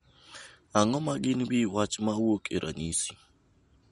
Ang’o ma gin wi wach ma wuok e ranyisi?